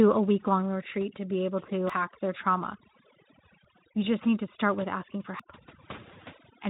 a week long retreat to be able to unpack their trauma. You just need to start with asking for help